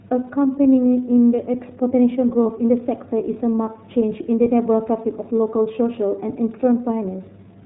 accompanying the exponential growth in the sector is a marked change in the demographic of local social entrepreneurs